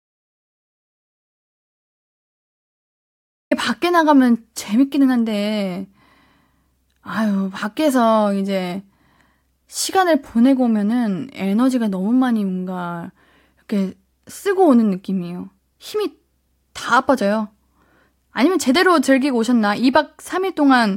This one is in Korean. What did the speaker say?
밖에 나가면 재밌기는 한데, 아유, 밖에서 이제 시간을 보내고 오면은 에너지가 너무 많이 뭔가 이렇게 쓰고 오는 느낌이에요. 힘이 다 빠져요. 아니면 제대로 즐기고 오셨나? 2박 3일 동안